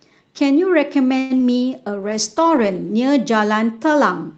can you recommend me a restaurant near Jalan Telang